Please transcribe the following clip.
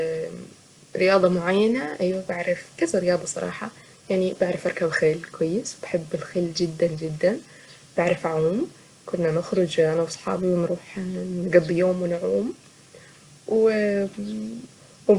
رياضة معينة ايوه بعرف كذه رياضة صراحة يعني بعرف اركب خيل كويس بحب الخيل جدا جدا بعرف اعوم كنا نخرج انا واصحابي ونروح نقضي يوم ونعوم